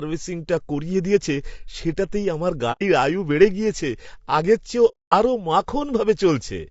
সার্ভিসিংটা করিয়ে দিয়েছে সেটাতেই আমার গাড়ির আয়ু বেড়ে গেছে, আগের চেয়ে আরও মাখনভাবে চলছে।